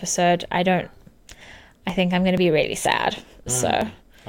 episode. I don't I think I'm going to be really sad. Mm. So